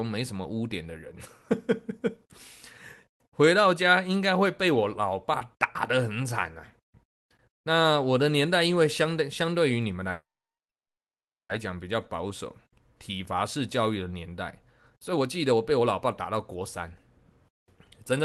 没什么污点的人，回到家应该会被我老爸打得很惨呐。那我的年代，因为相对相对于你们来讲比较保守，体罚式教育的年代，所以我记得我被我老爸打到国三，真正